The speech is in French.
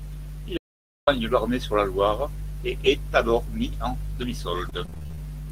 Il raccompagne l'armée sur la Loire et est alors mis en demi-solde.